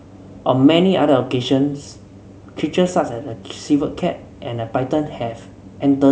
on many other occasions creatures such as a civet cat and a python have entered